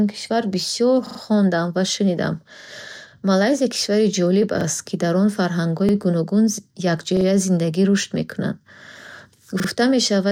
он кишвар бисёр хондаам ва шунидаам. Малайзия кишвари ҷолиб аст, ки дар он фарҳангҳои гуногун якҷоя зиндаги рушд мекунанд. Гуфта мешавад,